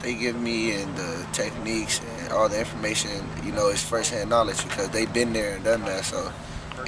they give me and the techniques and all the information, you know, is firsthand knowledge because they've been there and done that. So